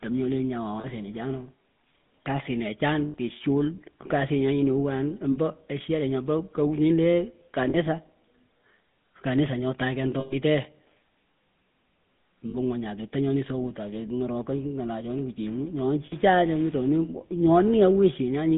kasinechan kasinechan keshol kikkasinyan nyinih aiyan ombo igharan nyopoh kaw nyinleh kabisa kikanisa nyoh tagh kendoyhteh ombo ngwuny aketeh nyonih sout akehngorokayh ghalah chonih kchenguh ngoh chichaeh chomitonih nyonin aweshen nyan